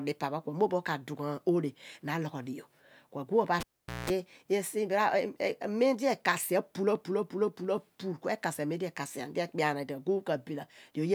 ipa pho ku mooboph pho kadugh oleh ku aguugh apul